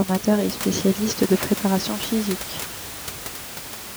et spécialiste de préparation physique.